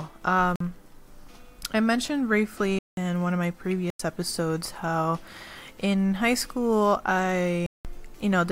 Um, I mentioned briefly in one of my previous episodes how in high school I, you know,